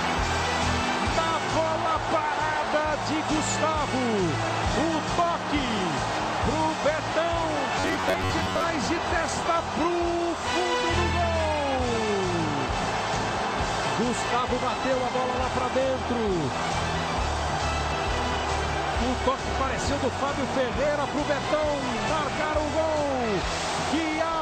Na bola parada de Gustavo. Costa pro fundo do gol. Gustavo bateu a bola lá para dentro. O toque pareceu do Fábio Ferreira para o Betão marcar o gol que abre